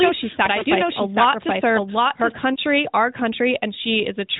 beliefs, but I do know she sacrificed a lot to serve her country, our country, and she is a